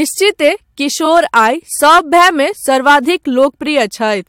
निश्चियतः, किशोर आइ, सब भायमे सर्वाधिक लोकप्रिय छथि।